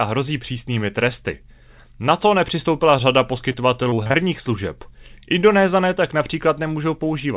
a hrozí přísnými tresty. Na to nepřistoupila řada poskytovatelů herních služeb. Indonézané tak například nemůžou používat